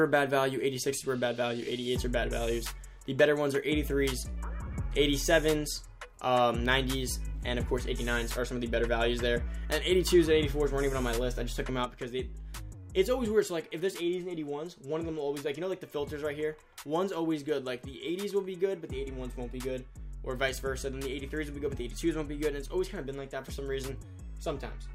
were a bad value, 86s were a bad value, 88s are bad values. The better ones are 83s, 87s, um, 90s, and of course 89s are some of the better values there. And 82s and 84s weren't even on my list. I just took them out because they. It's always weird. So like, if there's 80s and 81s, one of them will always like you know like the filters right here. One's always good. Like the 80s will be good, but the 81s won't be good, or vice versa. Then the 83s will be good, but the 82s won't be good. And it's always kind of been like that for some reason. Sometimes.